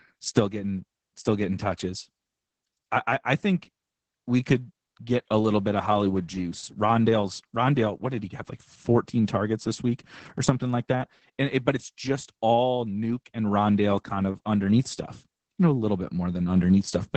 still getting still getting touches I, I think we could get a little bit of Hollywood juice. Rondale's Rondale, what did he have? Like 14 targets this week or something like that. And it, but it's just all Nuke and Rondale kind of underneath stuff. You know, a little bit more than underneath stuff,